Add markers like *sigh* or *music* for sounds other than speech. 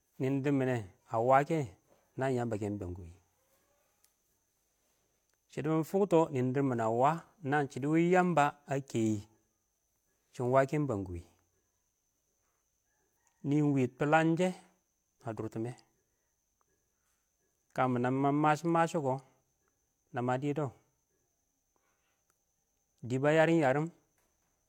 mɪn a wa kɛ naan yamba ke yi ɪng bengkuwi, *noise* shɪdɔ mʊ fʊktɔ nɪn dɪrmɪn ə wəə nəən shɪdɪ wɪ yəmbə ə kɛyɪ shɪn wəə kɛ ɪng bənkwɪ, *noise* nɪɪn ɪng wɪ tʊləngshɛ ə dʊrtɪmɛ kə mməng məshʊməshʊ kɔ *noise* yarim, nə mə dɪdɔ mə dɪbɔ *noise* dɪ dɪ bə yarɪm yərɪm